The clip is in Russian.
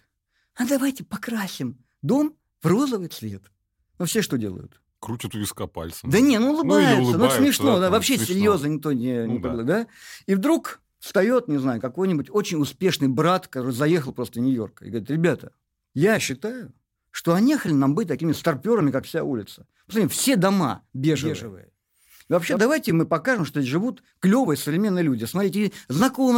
а давайте покрасим дом в розовый цвет. Ну, все что делают? Крутят у виска пальцем. Да не, ну, ну улыбаются. Ну, улыбаются, ну смешно, да, да вообще смешно. серьезно никто не, ну, не да. да? И вдруг встает, не знаю, какой-нибудь очень успешный брат, который заехал просто в Нью-Йорк, и говорит, ребята, я считаю, что а нехрен нам быть такими старперами, как вся улица. Посмотрите, все дома бежевые. Вообще, давайте мы покажем, что здесь живут клевые современные люди. Смотрите, знакомых